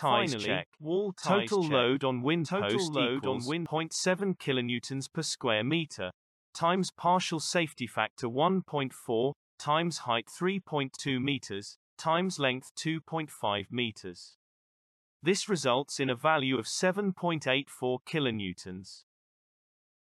Finally, wall ties check. Total load on wind post equals 0.7 kilonewtons per square meter, times partial safety factor 1.4, times height 3.2 meters, times length 2.5 meters. This results in a value of 7.84 kilonewtons.